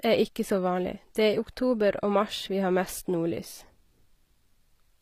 er ikke så vanlig , det er i oktober og mars vi har mest nordlys.